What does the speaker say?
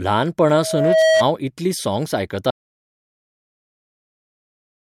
ल्हानपणासनूच हांव इतलीं सॉंग्स आयकतालों,